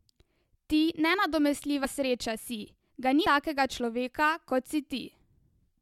Ti nenadomestljiva sreča si, ga ni takega človeka, kot si ti!